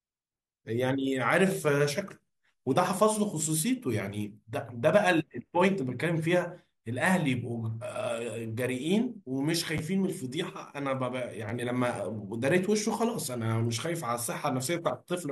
يعني عارف آه، شكله وده حفظ له خصوصيته يعني ده ده بقى ال- البوينت اللي بتكلم فيها الاهلي يبقوا آه، جريئين ومش خايفين من الفضيحه انا ببقى يعني لما دريت وشه خلاص انا مش خايف على الصحه النفسيه بتاعت الطفل